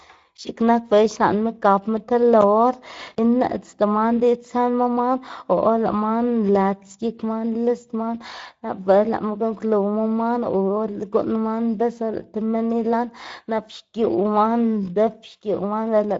x̱iꞌk nak bela xlaꞌnma gapma ti lor ineꞌdz man diꞌdz zënma man o or lëꞌ man nlëts gik man list man nap bela lëꞌma guꞌnnkluwma man o or guꞌnn man bis or lëꞌ ti minn ilan nap xgiuꞌw man ndzip xgiuꞌw man dela